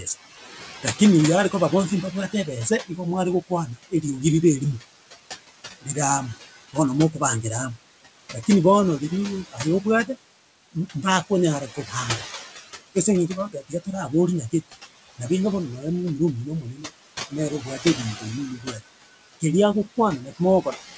ebesa rakini yarekoba bonsi mbabwate ebesa, igo mwaregokwana eriogi rire erimo rire amo, bono mokobangera amo. Rakini bono riria uh aye obwate, mbakonyara kobanga ase eng'encho bakoteba tiga toraboria nyagete, nabo enga bono nonye omomura omino omonene nere obwate ebinto inwe mobwati, keri agokwana naki mogokora, naba